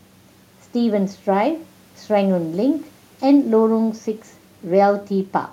Stevens Drive Serangoon Link and Lorong Six Realty Park